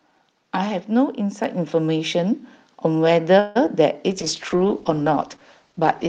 I have no inside information on whether that IT is true or not but